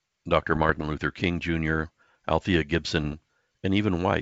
Doctor Martin Luther King, Junior Althea Gibson, and even